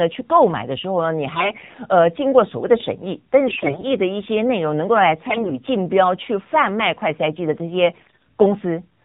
呢去购买的时候呢，你还呃经过所谓的审议，但是审议的一些内容，能够来参与竞标去贩卖快筛机的这些公司，